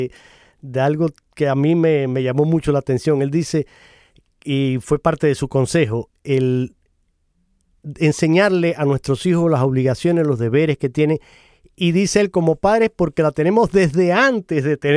algo que a mí me, llamó mucho la atención. Él dice, y fue parte de su consejo, el enseñarle a nuestros hijos las obligaciones, los deberes que tienen, y dice él como padres porque la tenemos desde antes de